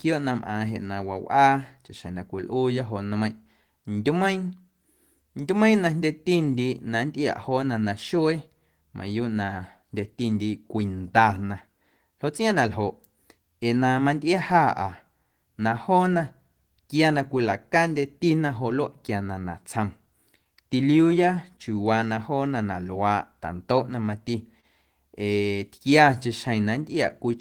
quiooꞌ jeꞌ na mꞌaaⁿ na wawꞌaa chaꞌxjeⁿ na cwilꞌuuya joꞌ nmeiⁿꞌ ndyumeiiⁿ, ndyumeiiⁿ na jndyetindiiꞌ na nntꞌiaꞌ joona naxuee mayuuꞌ na jndyetindiiꞌ cwindana ljoꞌ tsꞌiaaⁿꞌ na ljoꞌ ee na mantꞌia jaꞌa na joona quia na cwilacaandyetina joꞌ quia na natsjom tiliuuya chiuuwaa na luaaꞌ tandoꞌna mati ee tquiacheⁿ xjeⁿ na nntꞌiaꞌ cwii